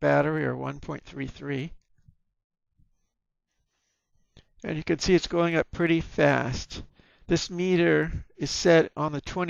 battery or 1.33. And you can see it's going up pretty fast. This meter is set on the 20